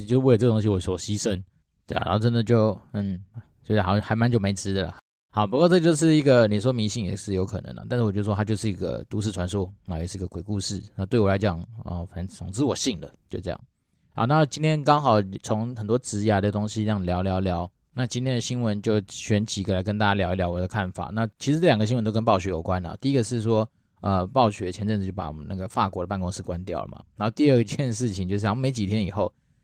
就为了这东西我所牺牲，对啊，然后真的就嗯，就是好像还蛮久没吃的了。好，不过这就是一个你说迷信也是有可能的，但是我就说它就是一个都市传说，那也是个鬼故事。那对我来讲啊，反正总之我信了，就这样。好，那今天刚好从很多职涯的东西这样聊聊聊，那今天的新闻就选几个来跟大家聊一聊我的看法。那其实这两个新闻都跟暴雪有关了。第一个是说，呃，暴雪前阵子就把我们那个法国的办公室关掉了嘛。然后第二件事情就是，然后没几天以后